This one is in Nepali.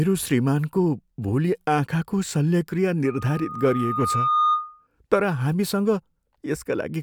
श्रीमानको भोलि आँखाको शल्यक्रिया निर्धारित गरिएको छ तर हामीसँग यसका लागि